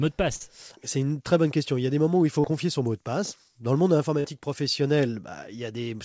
mot de passe. C'est une très bonne question. Il y a des moments où il faut confier son mot de passe. Dans le monde informatique professionnel, bah, il y a des